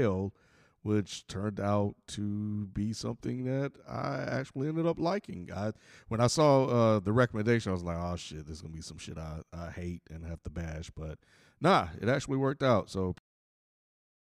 Hell, which turned out to be something that I actually ended up liking. I when I saw uh, the recommendation, I was like, "Oh shit, there's gonna be some shit I, I hate and have to bash." But nah, it actually worked out. So suggestion